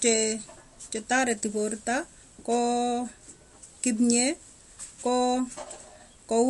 chee chetareti porta, koo kimye koo kou